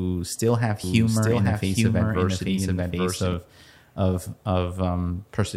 still have humor in the face of adversity, in the face of of of um,